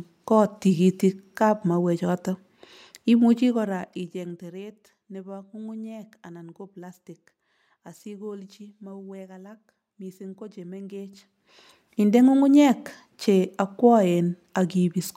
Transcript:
koot tigitikab mauek choton. Imuchi koraa icheng' teret nepo ng'ung'unyek anan ko plastic asikolji mauek alak missing ko chemeng'ech. Inde ng'ung'unyek che akwoen ak ibis